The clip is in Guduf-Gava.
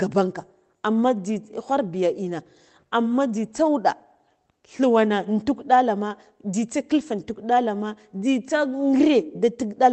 ngabanka amma nji ghwarbiya ina amma njitsa wuɗa thuwena un tuk ɗila na njitsi kilfe intuk ɗala ma njitsa nghire da tik ɗala